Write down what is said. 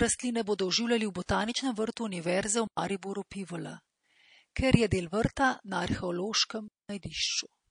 rastline bodo oživljali v botaničnem vrtu Univerze v Mariboru Pivola, ker je del vrta na arheološkem najdišču.